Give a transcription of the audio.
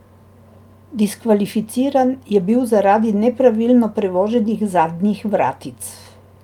Diskvalificiran je bil zaradi nepravilno prevoženih zadnjih vratic.